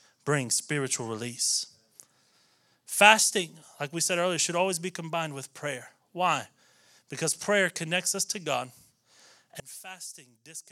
brings spiritual release. Fasting, like we said earlier, should always be combined with prayer. Why? Because prayer connects us to God, and fasting disconnects